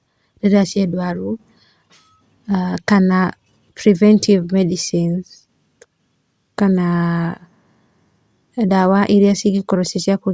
rĩrĩa ciĩ ndwaru kana preventive medicines kana ndawa iria cingĩkorwo ciĩ cia